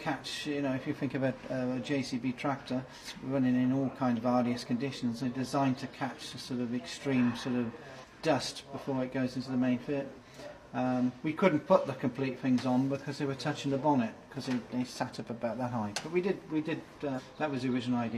catch, you know, if you think of a, a, JCB tractor, it's running in all kinds of arduous conditions they're designed to catch the sort of extreme sort of dust before it goes into the main filter. Um, we couldn't put the complete things on because they were touching the bonnet because they, they, sat up about that high. But we did, we did. Uh, that was the original idea.